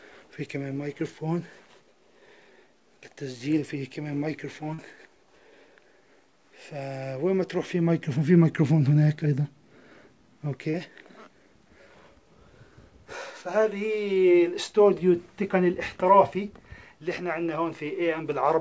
في كمان مايكروفون للتسجيل في كمان مايكروفون فوين ما تروح في مايكروفون في مايكروفون هناك ايضا اوكي فهذه الاستوديو التقني الاحترافي اللي احنا عندنا هون في اي ام بالعربي